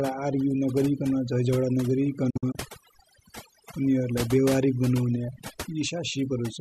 आर्गु नगरि बटि झगडा नगरिकन उनिहरु लाइ ब्यवहारिक बनौन्या, यि यस्ता सिप हरु